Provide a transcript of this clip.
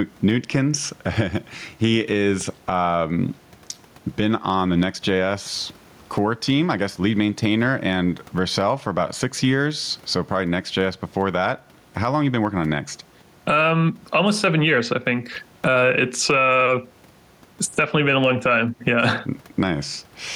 Newtkins. he is um, been on the Next.js core team, I guess lead maintainer and Vercel for about six years. So probably Next.js before that. How long you been working on Next? Um, almost seven years, I think. Uh, it's uh, it's definitely been a long time. Yeah. nice.